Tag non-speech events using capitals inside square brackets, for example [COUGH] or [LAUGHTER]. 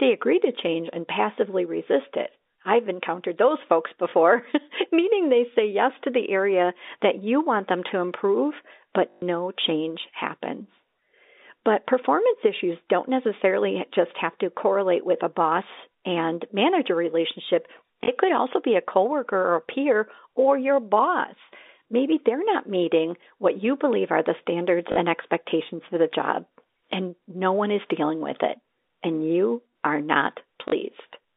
they agree to change and passively resist it. I've encountered those folks before, [LAUGHS] meaning they say yes to the area that you want them to improve, but no change happens. But performance issues don't necessarily just have to correlate with a boss and manager relationship. It could also be a coworker or a peer or your boss. Maybe they're not meeting what you believe are the standards and expectations for the job, and no one is dealing with it, and you are not pleased.